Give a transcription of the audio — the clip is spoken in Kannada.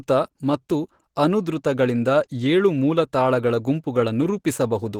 ಮತ್ತು ಅನುದ್ರುತಗಳಿಂದ ಏಳು ಮೂಲ ತಾಳಗಳ ಗುಂಪುಗಳನ್ನು ರೂಪಿಸಬಹುದು.